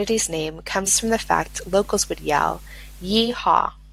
name comes from the fact locals would yell Yeehaw!